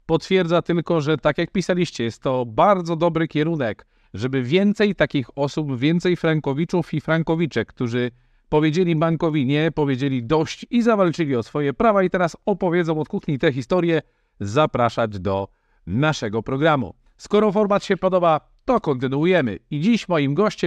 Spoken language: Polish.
potwierdza tylko, że tak jak pisaliście, jest to bardzo dobry kierunek, żeby więcej takich osób, więcej Frankowiczów i Frankowiczek, którzy powiedzieli bankowi nie, powiedzieli dość i zawalczyli o swoje prawa i teraz opowiedzą od kuchni te historie, zapraszać do naszego programu. Skoro format się podoba, to kontynuujemy. I dziś moim gościem